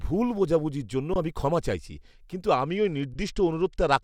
ভুল বোঝাবুঝির জন্য আমি ক্ষমা চাইছি, কিন্তু আমি ওই নির্দিষ্ট অনুরোধটা রাখতে